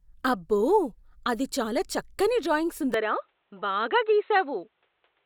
అబ్బో! అది చాలా చక్కని డ్రాయింగ్ సుందరా! బాగా గీసావు.